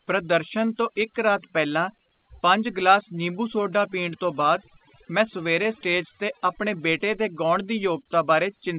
ਪ੍ਰਦਰਸ਼ਨ ਤੋਂ ਇੱਕ ਰਾਤ ਪਹਿਲਾਂ ਪੰਜ ਗਲਾਸ ਨਿੰਬੂ ਸੋਡਾ ਪੀਣ ਤੋਂ ਬਾਅਦ ਮੈਂ ਸਵੇਰੇ ਸਟੇਜ 'ਤੇ ਆਪਣੇ ਬੇਟੇ ਦੇ ਗਾਉਣ ਦੀ ਯੋਗਤਾ ਬਾਰੇ